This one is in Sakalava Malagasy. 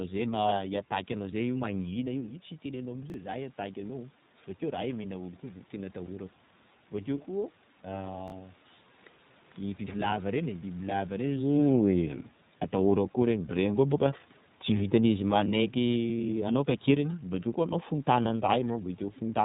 zay na hi- attaque zay, io mangina io, io tsy hiteny anao mintsy hoe zaho hiattaque anao, bokeo raha io mihina olo koa atahorako, bokeo koa ah ny bibilava reny, bibilava reny zao atahorako koa reny, reny koa boaka ah, tsy vitany izy manaiky, anao kakeriny bokeo koa anao fantanany raha io anao bokeo io fontanany